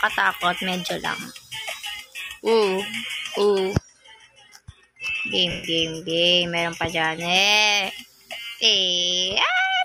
nakakatakot. Medyo lang. Ooh. Ooh. Game, game, game. Meron pa dyan eh. Eh, ah!